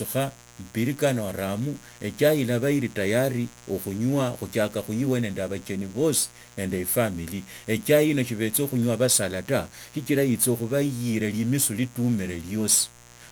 mubirika nooramo echai ilaba tayari okhunywa khuchaka khuiwe nende abacheni bosi nende ifamilia echa ino sibetsa khunywa basala ta sichira itsa khuba itse limisi lidumire liosi